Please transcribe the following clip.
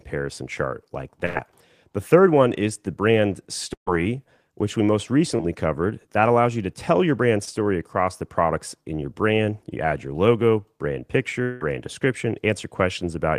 comparison chart like that. The third one is the brand story which we most recently covered. That allows you to tell your brand story across the products in your brand. You add your logo, brand picture, brand description, answer questions about